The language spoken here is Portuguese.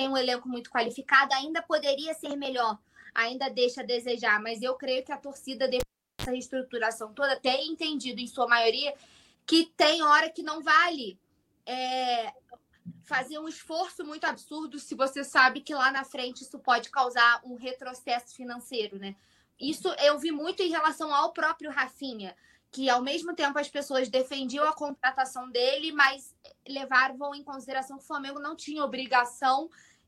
um elenco muito qualificado, ainda poderia ser melhor, ainda deixa a desejar. Mas eu creio que a torcida, depois reestruturação toda, tem entendido, em sua maioria, que tem hora que não vale é, fazer um esforço muito absurdo se você sabe que lá na frente isso pode causar um retrocesso financeiro, né? Isso eu vi muito em relação ao próprio Rafinha, que ao mesmo tempo as pessoas defendiam a contratação dele, mas levavam em consideração que o Flamengo não tinha obrigação